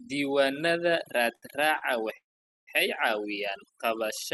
Diiwaanada raadraaca waxay caawiyaan qabashada